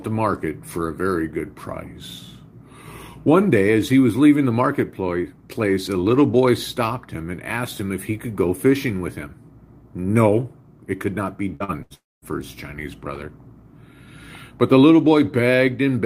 to market for a very good price. One day, as he was leaving the marketplace, a little boy stopped him and asked him if he could go fishing with him. No, it could not be done, first Chinese brother. But the little boy begged and